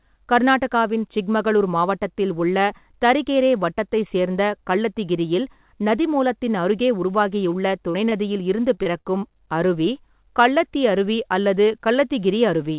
கர்நாடகாவின் சிக்மகளூர் மாவட்டத்தில் உள்ள தரிகேரே வட்டத்தைச் சேர்ந்த கள்ளத்திகிரியில் நதி மூலத்தின் அருகே உருவாகியுள்ள துணை நதியில் இருந்து பிறக்கும் அருவி கள்ளத்தி அருவி அல்லது கள்ளத்திகிரி அருவி.